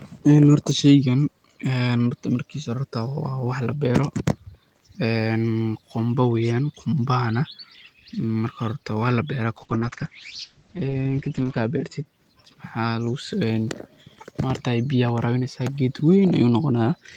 Ee horta sheygan ee horta marki shararta wax la bero qumba wayan, qumbahana marki horee hortaa waa labeeraa coconut ka, ee kadiib markaa beertiid ee geed weyn ayu noqonayaa,